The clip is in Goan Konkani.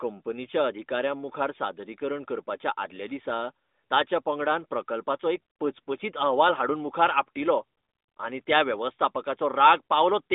कंपनीच्या अधिकाऱ्यांमुखार सादरीकरण करपाच्या आदल्या दिसा ताच्या पंगडान प्रकल्पाचो एक पचपचीत अहवाल हाडून मुखार आपटिलो. आनी त्या वेवस्थापकाचो राग पावलो